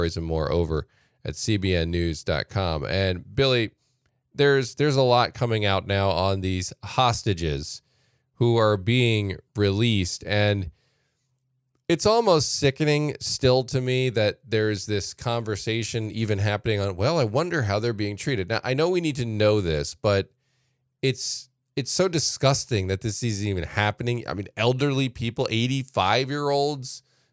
and more over at cbnnews.com. And Billy, there's there's a lot coming out now on these hostages who are being released and it's almost sickening still to me that there's this conversation even happening on well, I wonder how they're being treated. Now, I know we need to know this, but it's it's so disgusting that this is even happening. I mean, elderly people, 85 year olds